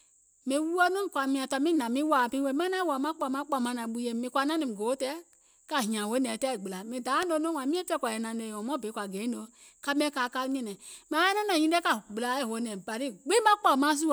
mìŋ wuo nɔŋ mìŋ kɔ̀ȧ mìȧȧŋ tɔ̀ miŋ hnȧŋ miŋ wȧȧ miŋ weè, mìŋ naŋ naȧŋ wɔ̀ɔ̀ maŋ kpɔ̀ɔ̀ maŋ, maŋ kpɔ̀ɔ̀ maŋ naŋ ɓuuyè, mìŋ kɔ̀ȧ naȧŋ nɔŋ mìŋ gòo tɛɛ̀, ka hìȧŋ hoònɛ̀ɛŋ yè tɛɛ̀ e gbìlȧ, mìŋ dȧauŋ nòò nɔŋ wȧȧŋ miàŋ fè kɔ̀ɔ̀yɛ̀ nɛ̀nɛ̀ŋ yò muȧŋ bi kɔ̀ȧ geìŋ nòo, ka ɓɛìŋ ka ka nyɛ̀nɛ̀ŋ, maŋ yai wa nɔŋ nɔ̀ŋ yiniè ka gbìlȧ hòònɛ̀ŋ bȧ lii gbiŋ kpɔ̀ɔ̀ maŋ sùȧ,